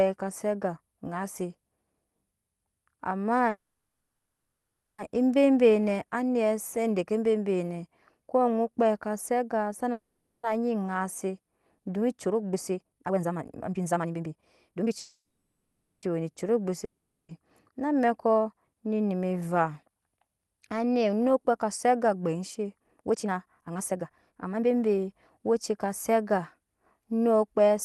zaka se aga ŋase ama ebe nɛ anet set deke bebe nɛ ko onyi kpei saaka se aga sana nyi ŋase duk cuvo ogbuse awɛ zamani bi zamani bebenɛ domi bici we ne curogbuse bebe na amekɔ ne emu vaa anet ŋu okpei ka se aga gbashe oweci naa aŋase aga ama bebe weci ka se aga onet ase